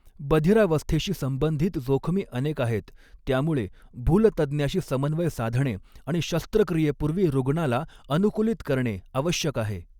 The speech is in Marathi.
बधिरावस्थेशी संबंधित जोखमी अनेक आहेत, त्यामुळे भूलतज्ज्ञाशी समन्वय साधणे आणि शस्त्रक्रियेपूर्वी रुग्णाला अनुकूलित करणे आवश्यक आहे.